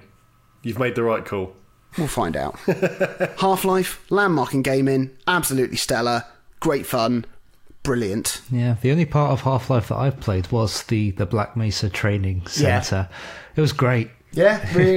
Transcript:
You've made the right call. We'll find out. Half Life, landmark in gaming, absolutely stellar, great fun, brilliant. Yeah, the only part of Half Life that I've played was the, the Black Mesa training center. Yeah. It was great. Yeah, really,